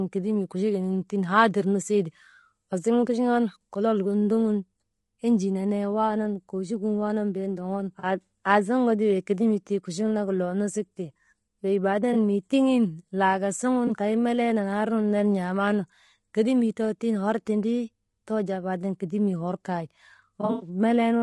tiŋ kedimii kuchiginiŋ tiŋ kaa haadir nusiiti. Wasik nduchigan, kolol gin ndoŋun enjii nenee waanan, koochigin waanan ndoŋoonu bee haadir aasuŋunti wey kedimik kuchik nak tiigu haadir nusik ti. Wey baaden mii tiŋin laaga suŋun kay nelee nun ner n̰aamaanu kedimii too tiŋ hor tindi, too jaa baaden tiŋ hor kay waŋgu tiŋ meleenu